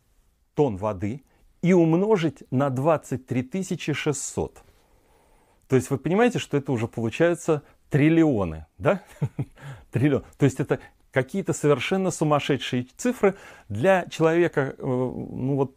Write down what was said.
тонн воды и умножить на 23 600. То есть вы понимаете, что это уже получается триллионы, да? Триллион. То есть это какие-то совершенно сумасшедшие цифры для человека, э, ну вот